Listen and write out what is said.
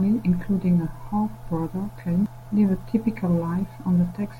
including a half-brother, Clint, live a typical life on the Texan